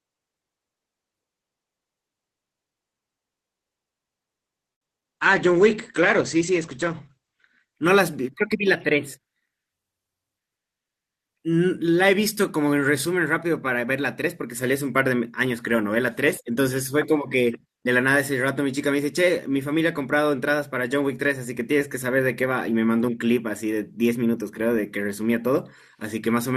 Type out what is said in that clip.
Ah, John Wick, claro, sí, sí, he escuchado. No las vi, creo que vi la 3. La he visto como en resumen rápido para ver la 3, porque salió hace un par de me- años, creo, ¿no? Ve la 3. Entonces fue como que de la nada ese rato mi chica me dice, che, mi familia ha comprado entradas para John Wick tres, así que tienes que saber de qué va. Y me mandó un clip así de 10 minutos, creo, de que resumía todo. Así que más o